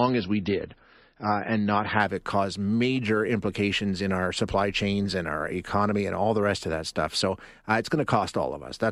long as we did. Uh, and not have it cause major implications in our supply chains and our economy and all the rest of that stuff. So uh, it's going to cost all of us. That's